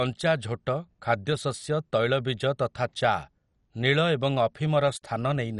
କଞ୍ଚା ଝୋଟ ଖାଦ୍ୟ ଶସ୍ୟ ତୈଳବୀଜ ତଥା ଚା ନୀଳ ଏବଂ ଅଫିମର ସ୍ଥାନ ନେଇନେଲା